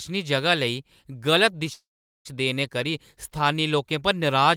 दर्शनी जगह लेई गलत देने करी स्थानी लोकें पर नराज